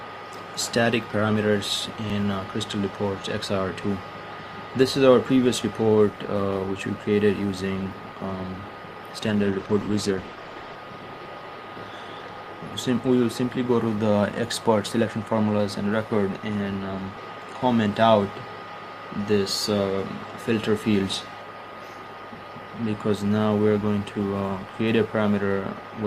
static parameters in uh, Crystal Reports XI R2. This is our previous report uh, which we created using um, standard report wizard. Sim we will simply go to the expert selection formulas and record and um, comment out this uh, filter fields because now we're going to uh, create a parameter